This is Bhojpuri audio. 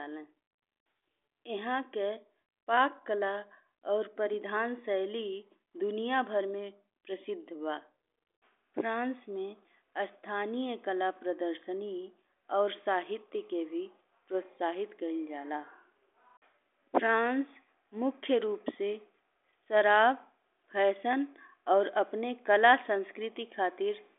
जाले। इहाँ के पाक कला और परिधान शैली दुनिया भर में प्रसिद्ध बा। फ्रांस ने स्थानीय कला प्रदर्शनी और साहित्य के भी प्रोत्साहित कइल जाला। फ्रांस मुख्य रूप से शराब, फैशन, और अपने कला संस्कृति खातिर